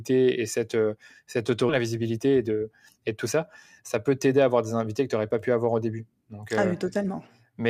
et cette, autorité la visibilité et de, et tout ça, ça peut t'aider à avoir des invités que tu n'aurais pas pu avoir au début. ah oui, totalement.